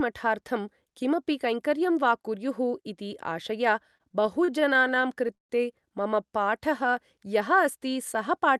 काञ्चिीमठार्थं किमपि कैङ्कर्यं वा कुर्युः इति आशया बहुजनानां कृते मम पाठः यः अस्ति सः